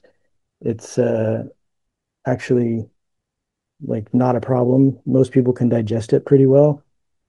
it's uh, actually like not a problem. Most people can digest it pretty well.